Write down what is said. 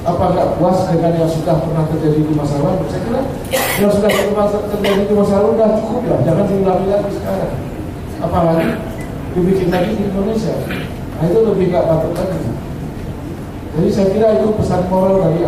apa nggak puas dengan yang sudah pernah terjadi di masa lalu saya kira yang sudah terjadi di masa lalu sudah cukup lah jangan diulangi lagi sekarang apalagi dibikin lagi di Indonesia nah itu lebih nggak patut lagi jadi saya kira itu pesan moral dari